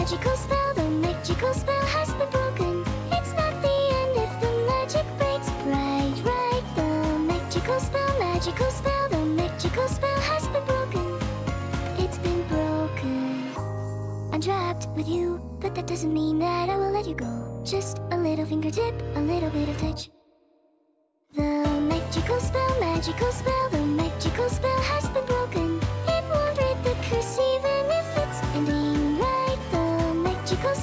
magical spell, the magical spell has been broken It's not the end if the magic breaks Right, right, the magical spell, magical spell, the magical spell has been broken trapped with you But that doesn't mean that I will let you go Just a little fingertip, a little bit of touch The magical spell, magical spell The magical spell has been broken It won't break the curse even if it's ending right The magical